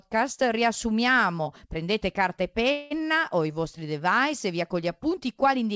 podcast, riassumiamo, prendete carta e penna o i vostri device e via con gli appunti, quali